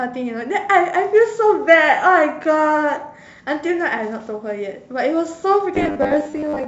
kind of thing you know then I I feel so bad oh my god until now I have not told her yet but it was so freaking embarrassing oh my